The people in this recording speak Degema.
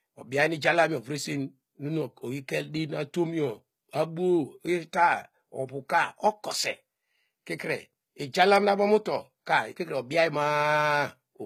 obyany inu ijala ovresen num oyi kel din atomyo abuo ita ovuka okose kitre ijalam nabo nu uto ka ikikre obiay ma- a- a